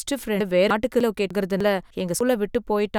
Friend, வேற நாட்டுக்கு locate ஆகுறதுனால, எங்க ஸ்கூல விட்டு போயிட்டான்.